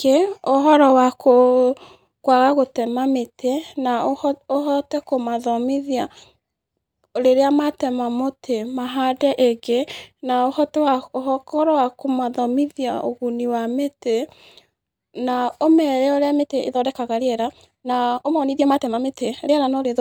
ũhoro wa kwaga gũtema mĩtĩ, na ũhote kũmathomithia rĩrĩa matema mũtĩ mahande ĩngĩ, na ũhote oho ũkorwo wa kũmathomithia ũguni wa mĩtĩ, na ũmere ũrĩa mĩtĩ ĩthondekaga rĩera. Na ũmonithie matema mĩtĩ rĩera no